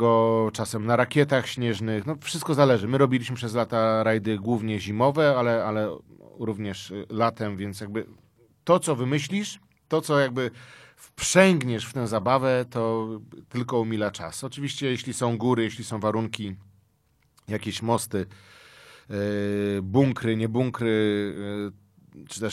tego czasem na rakietach śnieżnych. No, wszystko zależy. My robiliśmy przez lata rajdy głównie zimowe, ale, ale również latem, więc jakby to, co wymyślisz, to, co jakby wprzęgniesz w tę zabawę, to tylko umila czas. Oczywiście, jeśli są góry, jeśli są warunki jakieś mosty, e, bunkry, nie bunkry, e, czy też